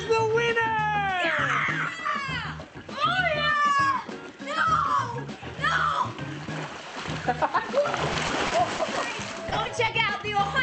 the winner! Yeah! Oh yeah! No! No! Go and check out the Ohana